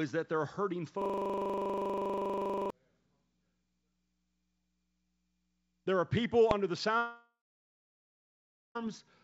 is that there are hurting folks There are people under the sound storms